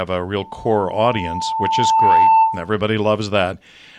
a real core audience, which is great, everybody loves that,